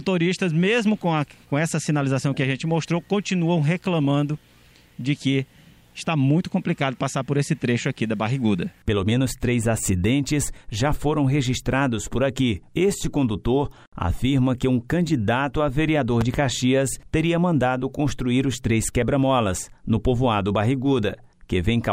motoristas, mesmo com, a, com essa sinalização que a gente mostrou, continuam reclamando de que está muito complicado passar por esse trecho aqui da Barriguda. Pelo menos três acidentes já foram registrados por aqui. Este condutor afirma que um candidato a vereador de Caxias teria mandado construir os três quebra-molas no povoado Barriguda, que vem